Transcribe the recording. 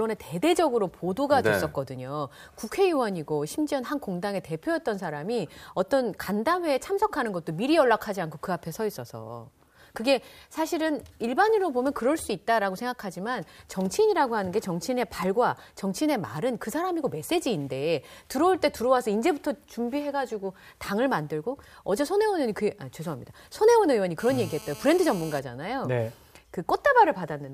대대적으로 보도가 네. 됐었거든요. 국회의원이고 심지어 한 공당의 대표였던 사람이 어떤 간담회에 참석하는 것도 미리 연락하지 않고 그 앞에 서 있어서 그게 사실은 일반인으로 보면 그럴 수 있다라고 생각하지만 정치인이라고 하는 게 정치인의 발과 정치인의 말은 그 사람이고 메시지인데 들어올 때 들어와서 이제부터 준비해가지고 당을 만들고 어제 손혜원 의원이 그 아, 죄송합니다 손혜원 의원이 그런 음. 얘기했대요 브랜드 전문가잖아요. 네. 그 꽃다발을 받았는데